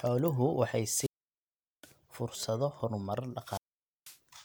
Xooluhu waxay fursado horumar